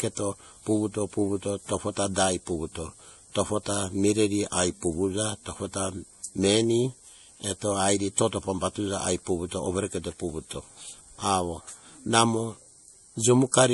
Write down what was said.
overeketo vuvuto - vuvuto tofota dai vuvuto, tofota mireri ai vuvuto tofota meni eto aeri toto pambatuja ai overeketo vuvuto awo namo jumokari